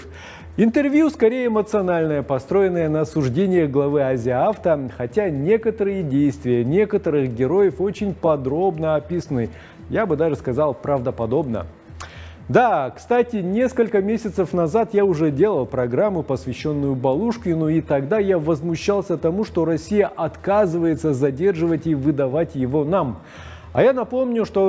Интервью скорее эмоциональное, построенное на суждение главы Азиаавто, хотя некоторые действия некоторых героев очень подробно описаны. Я бы даже сказал правдоподобно. Да, кстати, несколько месяцев назад я уже делал программу, посвященную Балушкину, и тогда я возмущался тому, что Россия отказывается задерживать и выдавать его нам. А я напомню, что